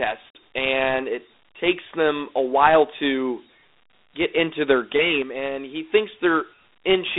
contest. And it takes them a while to get into their game. And he thinks they're